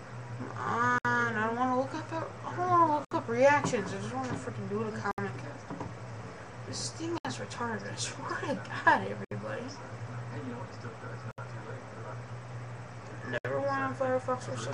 on, I don't want to look up... I don't want to look up reactions. I just want to freaking do a comic. This thing is retarded. I swear to God, everybody. Never went on Firefox for such